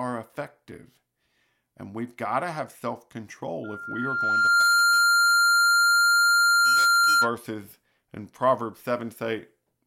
are effective. And we've got to have self control if we are going to fight against them. The next two verses in Proverbs 7 say,